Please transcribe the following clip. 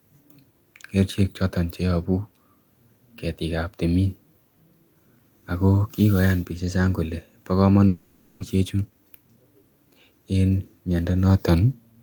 kerchek choton cheyobu ketik ap timin ako kikoyan biik chechang kole bo komonut kerchechu en miondo noton